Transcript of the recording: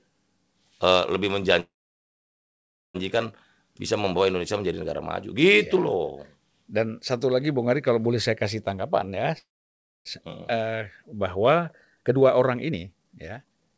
uh, lebih menjanjikan bisa membawa Indonesia menjadi negara maju gitu ya. loh. Dan satu lagi Bung Ari kalau boleh saya kasih tanggapan ya hmm. uh, bahwa kedua orang ini ya